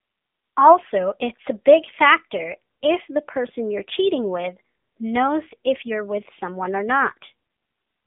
also it's a big factor if the person you're cheating with knows if you're with someone or not.